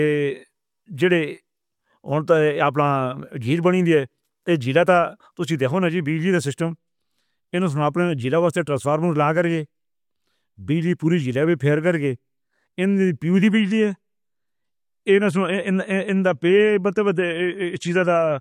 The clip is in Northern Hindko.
ایہ جیہڑے ہوندے آپݨ۔ جھیل بݨی دیتے۔ تے جیلا تا تُسی دیکھو نا جی دے سسٹم۔ انھوں نے اپنے جیلا والیاں کو صاف کریں۔ بجلی پوری دنیا وچ پھیل کر کے ایں پی وی دی پی جی ہے۔ انہاں سے انہاں دے پی مطلب چیز دا